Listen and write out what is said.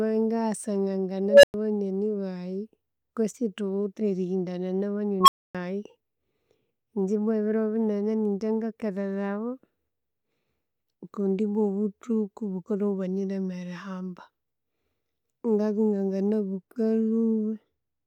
iningayasangasanga na'abnywani baghe kwesi ithuwithe erihindana nab'anywani bahge, ingye ibwa ebiro binene ningye ngakererawa kundibwa obuthuku bukalwa ibwanyirema erihamba. Ngabya inganga'nabukha lhuba,